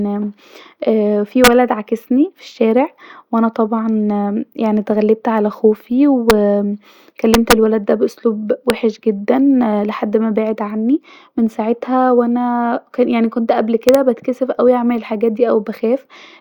في ولد عاكسني في الشارع وانا طبعا اتغلبت علي خوفي اااا وكلمت الولد ده بأسلوب وحش جدا لحد ما بعد عني من ساعتها انا يعني كنت قبل كدا بتكسف اوي اعمل الحاجات ديه وبخاف